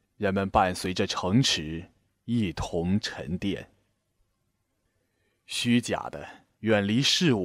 人们伴随着城池一同沉淀。虚假的，远离事物